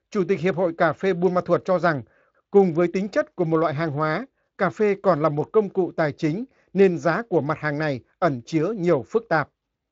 Chủ tịch Hiệp hội Cà phê Buôn Ma Thuột cho rằng, cùng với tính chất của một loại hàng hóa, cà phê còn là một công cụ tài chính nên giá của mặt hàng này ẩn chứa nhiều phức tạp.